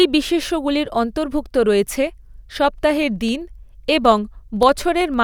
এই বিশেষ্যগুলির অন্তর্ভুক্ত রয়েছে সপ্তাহের দিন এবং বছরের